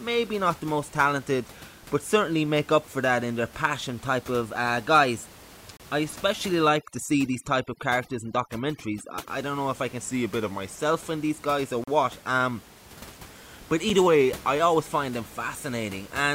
maybe not the most talented, but certainly make up for that in their passion type of uh, guys. I especially like to see these type of characters in documentaries. I, I don't know if I can see a bit of myself in these guys or what. Um, but either way, I always find them fascinating, and